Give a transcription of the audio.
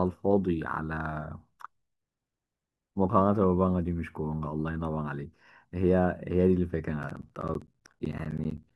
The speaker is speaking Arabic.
الفاضي على مقارنة بره دي مش كورة الله ينور عليك هي هي دي الفكرة طب يعني